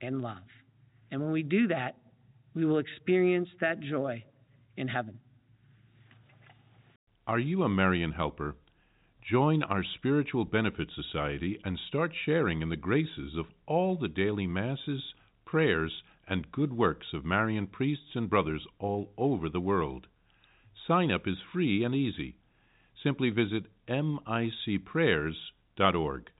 and love. And when we do that, we will experience that joy in heaven. Are you a Marian helper? Join our Spiritual Benefit Society and start sharing in the graces of all the daily masses, prayers, and good works of Marian priests and brothers all over the world. Sign up is free and easy. Simply visit micprayers.org.